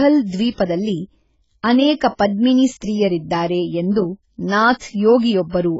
ದ್ವೀಪದಲ್ಲಿ ಅನೇಕ ಪದ್ಮಿನಿ ಸ್ತ್ರೀಯರಿದ್ದಾರೆ ಎಂದು ನಾಥ್ ಯೋಗಿಯೊಬ್ಬರು